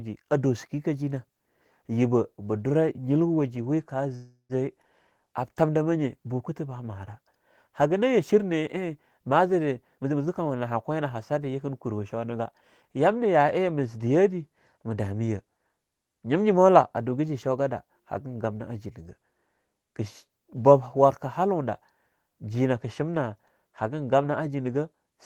a dosike kajina, yiba ba dura nyilwa waji we ka zeh ab tamdama nye bo kuta ba marah. Haga na ya shirne ein ma zidi meze kauha na hakwe na ha sar de yikin kur wo shwo niga, yamna ya en me ze yeda, me damiyah nyimnyimolah duga ji shwo gada ha hagin gamna'a jinagah ke sh bwab warke halaunda, ji nake shim na hagin gamna a jinagah